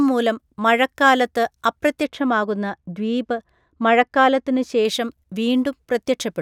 മൂലം മഴക്കാലത്ത് അപ്രത്യക്ഷമാകുന്ന ദ്വീപ് മഴക്കാലത്തിനുശേഷം വീണ്ടും പ്രത്യക്ഷപ്പെടും.